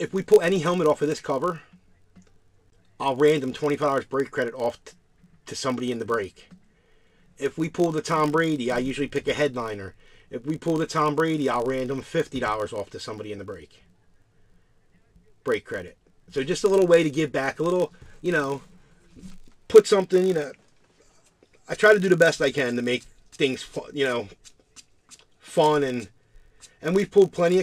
if we pull any helmet off of this cover, I'll random $25 break credit off to somebody in the break. If we pull the Tom Brady, I usually pick a headliner. If we pull the Tom Brady, I'll random $50 off to somebody in the break. Break credit. So just a little way to give back, a little, you know, put something, you know, I try to do the best I can to make things, you know, fun and and we've pulled plenty of